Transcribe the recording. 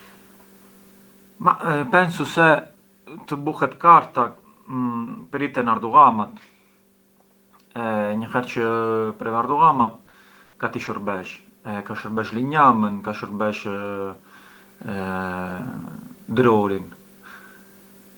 Ma pensu se të bunet karta, priten ardullamat e një herë çë preve ardullamat ka t’i shurbesh, e ka shurbesh linjamën, ka shurbesh drurin,